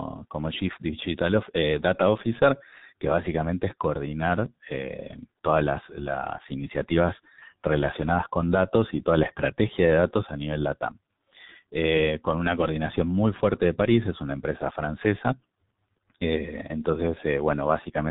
como Chief Digital eh, Data Officer, que básicamente es coordinar todas las, las, iniciativas relacionadas con datos y toda la estrategia de datos a nivel LATAM. con una coordinación muy fuerte de París, es una empresa francesa. entonces, bueno, básicamente